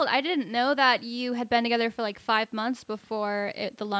I didn't know that you had been together for like five months before it, the long